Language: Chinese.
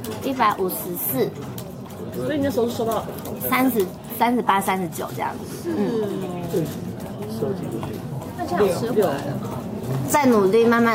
一百五十四，所以你那时候瘦到三十三十八、三十九这样子，是，对，瘦几公斤？吃回了吗？在努力，慢慢